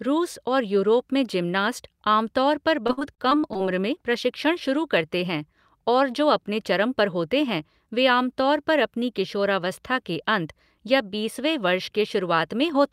रूस और यूरोप में जिमनास्ट आमतौर पर बहुत कम उम्र में प्रशिक्षण शुरू करते हैं और जो अपने चरम पर होते हैं वे आमतौर पर अपनी किशोरावस्था के अंत या बीसवें वर्ष के शुरुआत में होते